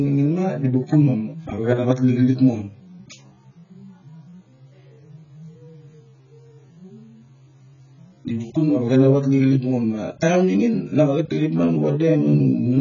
ma nixin ma di bu kun ma ma di bu kun ma vexrnaavat lixilik mon di bu kun ma vexenawat lixilik mon. Ma taim nixin na kalap kirip ma nu wade, ma nu